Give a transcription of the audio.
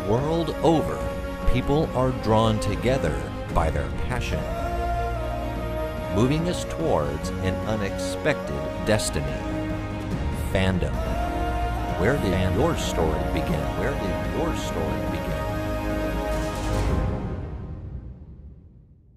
world over, people are drawn together by their passion, moving us towards an unexpected destiny. Fandom. Where did your story begin?